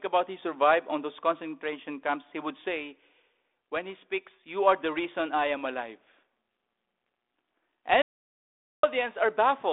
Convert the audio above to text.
about his survival on those concentration camps. He would say, when he speaks, You are the reason I am alive. And audience are baffled